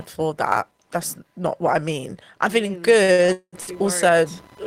for that. That's not what I mean. I'm feeling mm, good. Also,